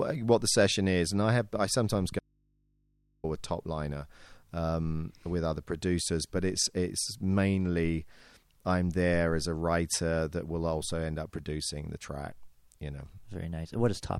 on what the session is, and I have I sometimes go top liner um, with other producers, but it's it's mainly I'm there as a writer that will also end up producing the track. You know, very nice. What is top